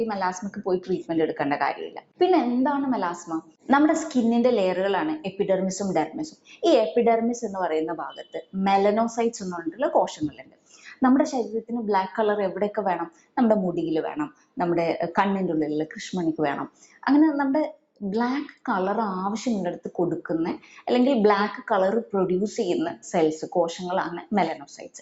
ഈ മെലാസ്മയ്ക്ക് പോയി ട്രീറ്റ്മെൻറ്റ് എടുക്കേണ്ട കാര്യമില്ല പിന്നെ എന്താണ് മെലാസ്മ നമ്മുടെ സ്കിന്നിൻ്റെ ലെയറുകളാണ് എപ്പിഡെർമിസും ഡെർമിസും ഈ എപ്പിഡെർമിസ് എന്ന് പറയുന്ന ഭാഗത്ത് മെലനോസൈറ്റ്സ് എന്നുള്ള കോശങ്ങളുണ്ട് നമ്മുടെ ശരീരത്തിന് ബ്ലാക്ക് കളർ എവിടെയൊക്കെ വേണം നമ്മുടെ മുടിയിൽ വേണം നമ്മുടെ കണ്ണിൻ്റെ ഉള്ളിൽ കൃഷ്മണിക്ക് വേണം അങ്ങനെ നമ്മുടെ ബ്ലാക്ക് കളർ ആവശ്യമുള്ളിടത്ത് കൊടുക്കുന്ന അല്ലെങ്കിൽ ബ്ലാക്ക് കളർ പ്രൊഡ്യൂസ് ചെയ്യുന്ന സെൽസ് കോശങ്ങളാണ് മെലനോസൈറ്റ്സ്